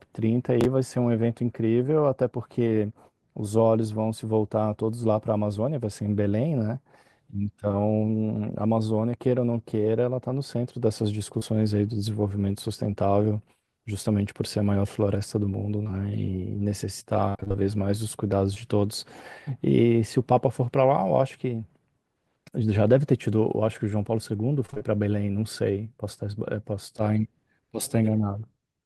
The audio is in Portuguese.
COP30 aí, vai ser um evento incrível, até porque os olhos vão se voltar todos lá para a Amazônia, vai ser em Belém, né? Então, a Amazônia, queira ou não queira, ela está no centro dessas discussões aí do desenvolvimento sustentável, justamente por ser a maior floresta do mundo, né? E necessitar cada vez mais dos cuidados de todos. E se o Papa for para lá, eu acho que já deve ter tido, eu acho que o João Paulo segundo foi para Belém, não sei, posso estar, esba- eh, posso estar, en- posso estar enganado.